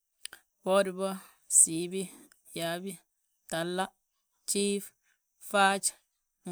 Bwoodibo, gsiibi, yaabi, gtahla, gjiif, faaj,